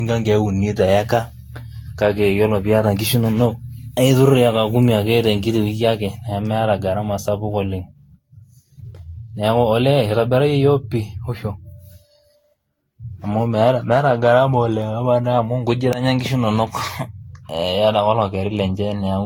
oltinka inkeek uni teyaka kake yiolo piata inkishu inonok aiturr eka kumi ake tenkiti wiki ake nemeeta gharama sapuk oleng neeku olee itobirayie iyiok pii usho amu meeta meeta gharama oleng amaa naa amu inkujit enya inkishu inonok eh keeta ake olokeri lenche neaku